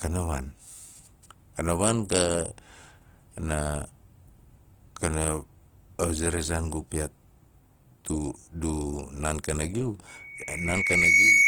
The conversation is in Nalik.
kana naan kana waan ma ka- na waan a ze re zaan gu piyaat du, du naan kana gu an naan kana giu